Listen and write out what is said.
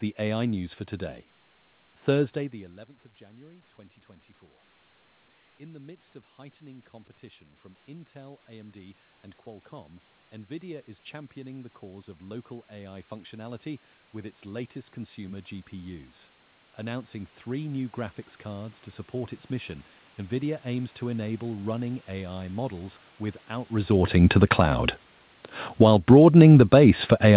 the AI news for today, Thursday, the 11th of January 2024. In the midst of heightening competition from Intel, AMD, and Qualcomm, NVIDIA is championing the cause of local AI functionality with its latest consumer GPUs. Announcing three new graphics cards to support its mission, NVIDIA aims to enable running AI models without resorting to the cloud. While broadening the base for AI